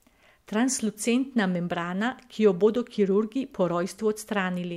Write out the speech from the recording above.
Translucentna membrana, ki jo bodo kirurgi po rojstvu odstranili.